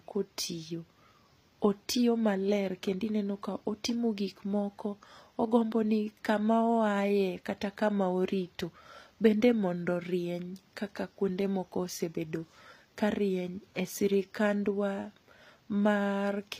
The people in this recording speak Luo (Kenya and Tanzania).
kotiyo, otiyo maler kendo ineno ka otimo gik moko, ogombo ni kama oaye kata kama orito bende mondo orieny kaka kuonde moko osebedo karieny e sirikandwa mar